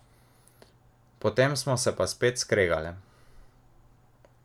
Potem smo se pa spet skregale!